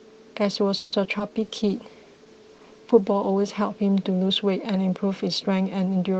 as he was a chubby kid football always helped him to lose weight and improve his strength and